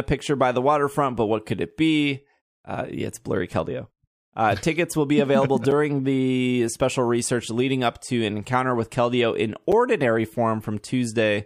picture by the waterfront, but what could it be? Uh, yeah, it's blurry Keldeo. Uh, tickets will be available during the special research leading up to an encounter with Keldeo in ordinary form from Tuesday